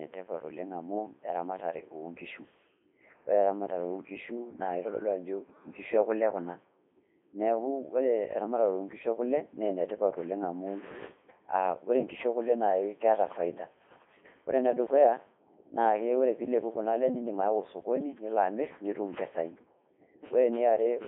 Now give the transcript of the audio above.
neenetipat oleng' amu eramatare oonkishu. Ore eramatare oonkishu nakeitodolu ajo nkishu e kole kuna neaku ore eramatare oonkishu e kole neenetipat oleng' amuu [aa] ore nkishu e kole nai keeta faida. Ore nedukuya naake ore piilepu kunale nindim aawa sokoni niloamirr nitum impesai. Ore niare